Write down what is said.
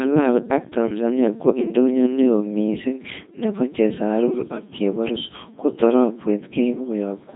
Malawi ak Tanzania ko indonyo neo missing nebo chesarur ak cheborus, ko torogwet keibu koyob